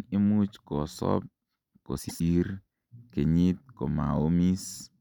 imuch kosob kosir kenyit komaomis